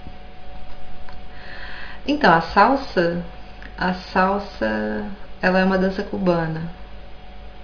Então, a salsa, a salsa, ela é uma dança cubana.